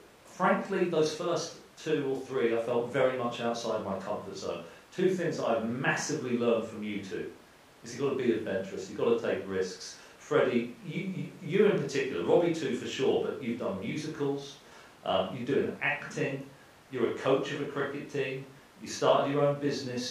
Frankly, those first two or three, I felt very much outside my comfort zone. Two things that I've massively learned from you two is you've got to be adventurous. You've got to take risks. Freddie, you, you, you in particular, Robbie too for sure, but you've done musicals, um, you're doing acting, you're a coach of a cricket team, you started your own business,